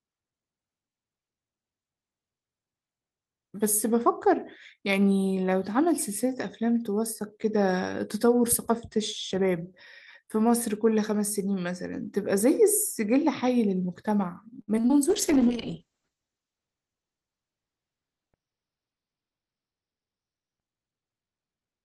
بس بفكر يعني لو اتعمل سلسلة أفلام توثق كده تطور ثقافة الشباب في مصر كل خمس سنين مثلا تبقى زي سجل حي للمجتمع من منظور سينمائي